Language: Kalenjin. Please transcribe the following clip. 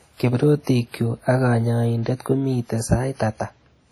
Kiprotikchu ak kanyaindet komiite sait ata?